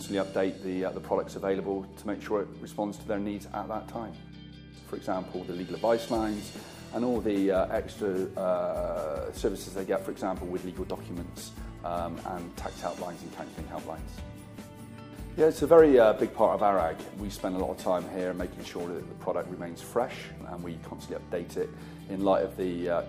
constantly update the, uh, the products available to make sure it responds to their needs at that time. For example, the legal advice lines and all the uh, extra uh, services they get, for example, with legal documents um, and tax helplines and counselling helplines. Yeah, it's a very uh, big part of ARAG. We spend a lot of time here making sure that the product remains fresh and we constantly update it in light of the uh,